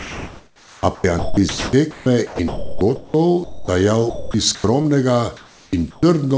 a pri analizi tekme in dogodkov dajal vtis skromnega in trdno